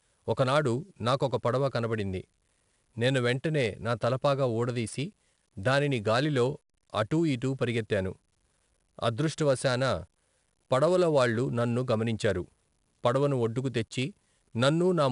ఒకనాడు, నాకొక పడవ కనబడింది, నేను వెంటనే నా తలపాగా ఊడదీసి దానిని గాలిలో అటూ ఇటూ పరిగెత్తాను, అదృష్టవశాన పడవలోవాళ్ళు నన్ను గమనించారు, పడవను ఒడ్డుకు తెచ్చి నన్నూ నా